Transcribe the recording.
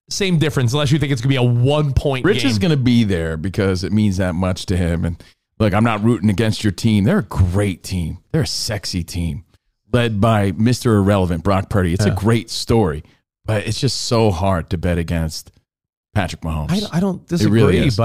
Same difference, unless you think it's going to be a one point. Rich game. is going to be there because it means that much to him. And look, I'm not rooting against your team. They're a great team. They're a sexy team led by Mr. Irrelevant, Brock Purdy. It's yeah. a great story, but it's just so hard to bet against Patrick Mahomes. I, I don't disagree, really but